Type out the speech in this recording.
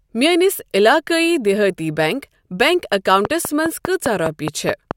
میٲنِس عِلاقایی دِہاتی بیٚنٛک بینک اکاونٹَس منٛز کۭژاہ رۄپیہِ چھِ؟